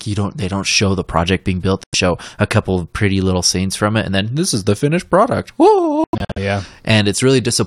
you don't they don't show the project being built. show a couple of pretty little scenes from it and then this is the finished product. Whoa. Yeah, oh, uh, yeah. And it's really